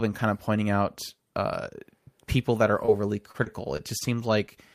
been kind of pointing out uh, people that are overly critical. It just seems like